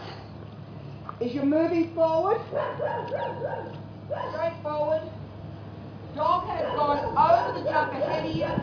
is you're moving forward, straight forward. Dog has gone over the jump ahead of you,